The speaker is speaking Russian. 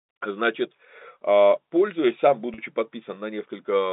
Значит, а, пользуясь, сам будучи подписан на несколько